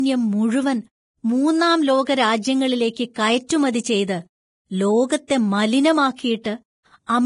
മുഴുവൻ മൂന്നാം ലോക രാജ്യങ്ങളിലേക്ക് കയറ്റുമതി ചെയ്ത് ലോകത്തെ മലിനമാക്കിയിട്ട്